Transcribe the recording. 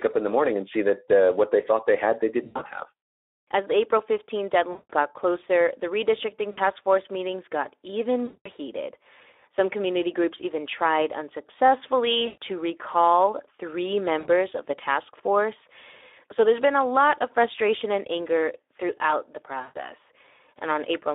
up in the morning and see that uh, what they thought they had they did not have as the April 15 deadline got closer, the redistricting task force meetings got even heated. Some community groups even tried unsuccessfully to recall three members of the task force. So there's been a lot of frustration and anger throughout the process. And on April